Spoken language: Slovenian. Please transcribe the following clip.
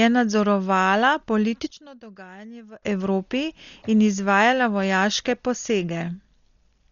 je nadzorovala politično dogajanje v Evropi in izvajala vojaške posege.